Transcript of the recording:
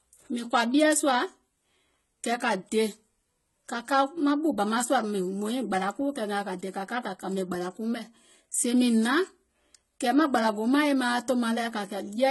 mìŋ kɔ̀à ɓieɛ̀ sùȧ, kɛ̀ kȧ dè maŋ ɓù bà maŋ sùȧ mùŋ hùmò nyiìŋ gbàlȧ kuu kɛ̀ kȧ ka kȧ kȧmè gbȧlȧ kuu mɛ̀, sèè mìŋ hnȧŋ, kɛ̀ maŋ gbȧlȧ goo mȧŋ yè maŋ yaȧ tòmaŋ lɛ̀ ka jɛi